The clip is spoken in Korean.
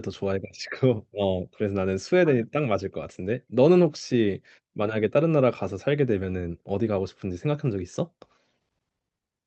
더 좋아해가지고, 어, 그래서 나는 스웨덴이 딱 맞을 것 같은데? 너는 혹시 만약에 다른 나라 가서 살게 되면은 어디 가고 싶은지 생각한 적 있어?